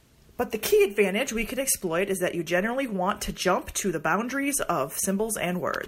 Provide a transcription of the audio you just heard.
But the key advantage we can exploit is that you generally want to jump to the boundaries of symbols and